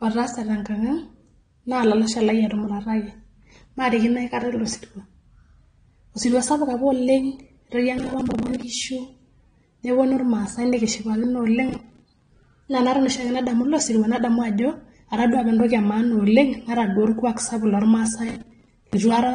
otaase tenkang ang na olalashe lai etumurataki, marikino aikata ilo sirua ,osirua sapuk apa oleng, eteyianga apa mpapa nkishu neponu irmaasai nikishipakino oleng, na anaton oshiake nadamu ilo sirea nadamu ajo atadua apa entoki emaana oleng ataa duo orkuak sapuk lormaasai itu aikata